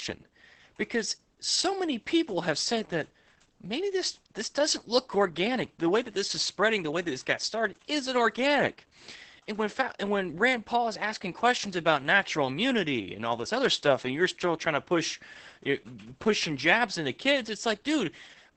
because so many people have said that maybe this this doesn't look organic. The way that this is spreading, the way that this got started, isn't organic. And when fa- and when Rand Paul is asking questions about natural immunity and all this other stuff, and you're still trying to push you know, pushing jabs into kids, it's like, dude,